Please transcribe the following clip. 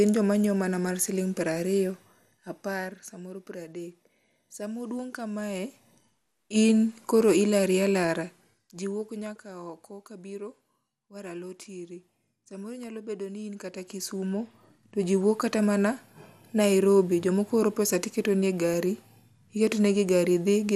gin joma nyiewo mana mar siling piero ariyo apar samoro piero adek, sama oduong kamae in koro ilari alara, ji wuok nyaka oko ka biro dwaro alot iri ,samoro nyalo bedo ni in kata kisumo to jiwuok kata mana Nairobi jomoko oro pesa to iketo ne gi e gara dhi